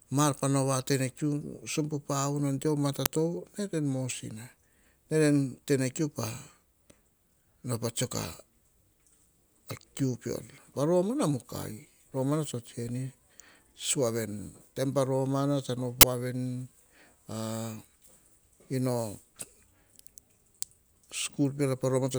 ma ar, pa nao va tene kiu, sobe o pauna o mata tov, nair em mosina. Raur en tene kiu, pa tsiako a kiu peor. Pa romana vamukai. Romana no tsenis voa veni, taim pa romana tsan op voa veni, a, ino school peara to